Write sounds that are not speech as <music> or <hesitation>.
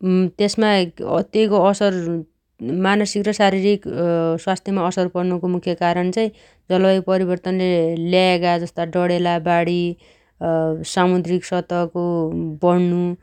<hesitation> त्यसमा_तैगो असर <hesitation> मानशिक र शारिरिक <hesitation> स्वास्थ्यमा असर पर्नुगो मुख्य कारण चाहि जलवायु परिवर्तनले ल्यायागा जस्ता डढेला, बाणी, <hesitation> सामुद्रीक सतहको बण्नु